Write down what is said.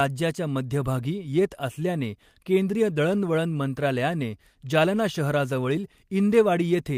राज्याच्या मध्यभागी येत असल्याने केंद्रीय दळणवळण मंत्रालयाने जालना शहराजवळील इंदेवाडी येथे